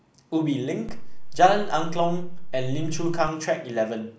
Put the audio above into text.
Ubi Link Jalan Angklong and Lim Chu Kang Track Eleven